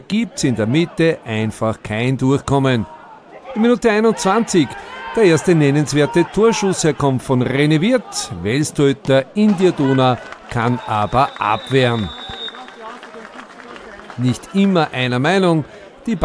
gibt es in der Mitte einfach kein Durchkommen. In Minute 21 der erste nennenswerte Torschuss, er kommt von René Wirth, Welstöter, Indiadona, kann aber abwehren. Nicht immer einer Meinung, die